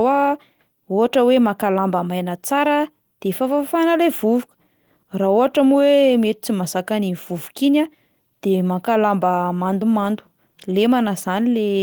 a: ohatra hoe maka lamba maina tsara de fafafafana le vovoka, raha ohatra moa hoe mety tsy mahazaka an'iny vovoka iny a de maka lamba mandomando, lemana zany le